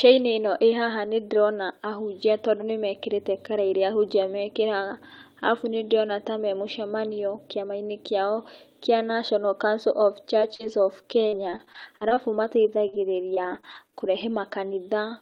Mbicainĩ ĩno ĩhaha nĩ ndĩrona ahujia tondũ nĩmekĩrĩte kara iria ahujia mekĩraga, arabu nĩ ndĩrona memũcemanio kĩama-inĩ kĩao kĩa National Council of Churches of Kenya, arabu mateithagĩrĩria kũrehe makanitha